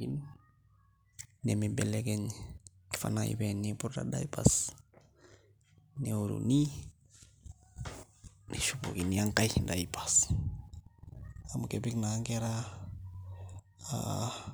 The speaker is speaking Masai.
nemi belekenyii kifaa naii teniputa diapers neoruni neishopukini enkae diapers amuu keepik naa nkeraa ahhh.